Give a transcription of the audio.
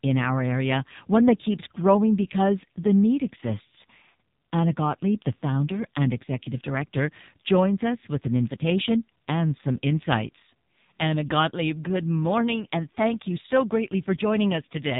in our area, one that keeps growing because the need exists. Anna Gottlieb, the founder and executive director, joins us with an invitation and some insights. Anna Gottlieb, good morning and thank you so greatly for joining us today.